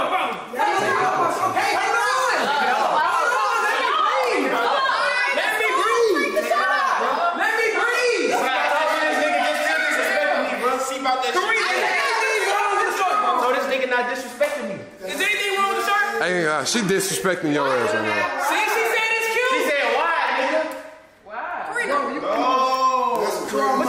about that Kareem, shit. anything wrong with the shirt, bro? So this nigga not disrespecting me. Is anything wrong with the shirt? Hey, uh, she disrespecting your ass right now. See?